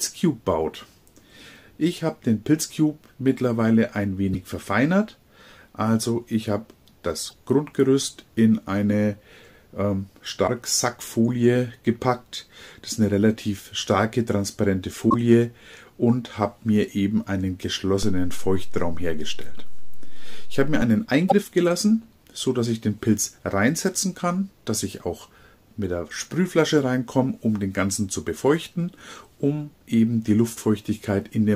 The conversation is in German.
Pilzcube baut. Ich habe den Pilzcube mittlerweile ein wenig verfeinert. Also ich habe das Grundgerüst in eine ähm, stark Sackfolie gepackt. Das ist eine relativ starke, transparente Folie und habe mir eben einen geschlossenen Feuchtraum hergestellt. Ich habe mir einen Eingriff gelassen, so dass ich den Pilz reinsetzen kann, dass ich auch mit der Sprühflasche reinkomme, um den ganzen zu befeuchten, um eben die Luftfeuchtigkeit in dem